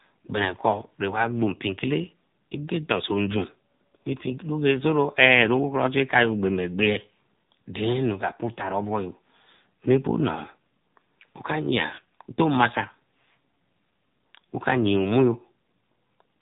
berenkor punpikele geta sonjun so ro erru ro chu ekayo gbeme gbea, den anu ka pun taroboyo. Abo noo, kra yea to masan, oka yea emuyo